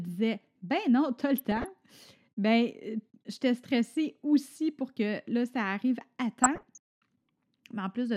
disais, ben non, t'as le temps. Ben, euh, j'étais stressée aussi pour que là, ça arrive à temps. Mais en plus de